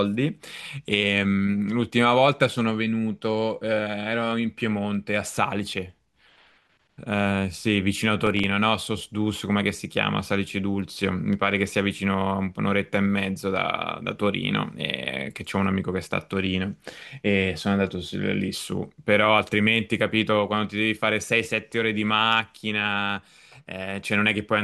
soldi. E, mm, l'ultima volta sono venuto, eh, ero in Piemonte, a Salice, eh, sì, vicino a Torino, no? Sosdus, come che si chiama? Salice Dulzio. Mi pare che sia vicino a un'oretta e mezzo da, da Torino, e che c'è un amico che sta a Torino e sono andato s- lì su. Però altrimenti, capito, quando ti devi fare 6-7 ore di macchina, eh, cioè non è che puoi